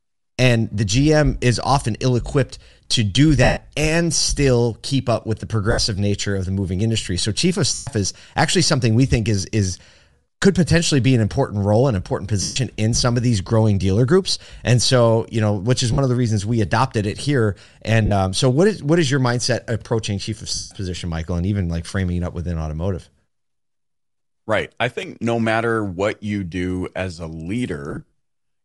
and the GM is often ill-equipped to do that and still keep up with the progressive nature of the moving industry. So chief of staff is actually something we think is is could potentially be an important role, an important position in some of these growing dealer groups. And so, you know, which is one of the reasons we adopted it here. And um, so, what is what is your mindset approaching chief of staff position, Michael, and even like framing it up within automotive? Right. I think no matter what you do as a leader,